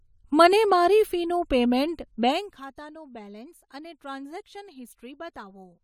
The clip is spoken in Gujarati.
મને મારી ફીનું પેમેન્ટ બેંક ખાતાનું બેલેન્સ અને ટ્રાન્ઝૅક્શન હિસ્ટ્રી બતાવો